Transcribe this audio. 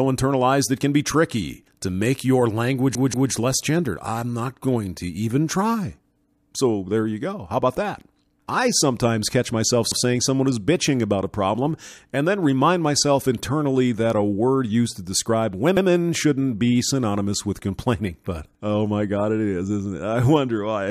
internalized it can be tricky to make your language less gendered. I'm not going to even try. So there you go. How about that? I sometimes catch myself saying someone is bitching about a problem and then remind myself internally that a word used to describe women shouldn't be synonymous with complaining. But oh my God, it is, isn't it? I wonder why.